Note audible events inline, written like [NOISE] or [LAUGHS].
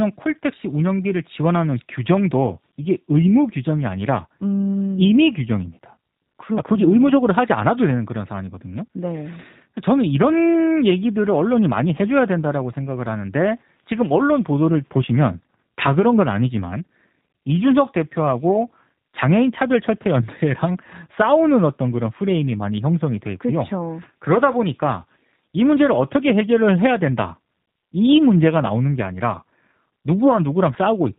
콜택시 운영비를 지원하는 규정도 이게 의무 규정이 아니라 음... 임의 규정입니다. 그러니까 굳이 의무적으로 하지 않아도 되는 그런 사안이거든요. 네. 저는 이런 얘기들을 언론이 많이 해줘야 된다라고 생각을 하는데 지금 언론 보도를 보시면 다 그런 건 아니지만 이준석 대표하고 장애인 차별 철폐 연대랑 [LAUGHS] 싸우는 어떤 그런 프레임이 많이 형성이 돼 있고요. 그쵸. 그러다 보니까 이 문제를 어떻게 해결을 해야 된다. 이 문제가 나오는 게 아니라 누구와 누구랑 싸우고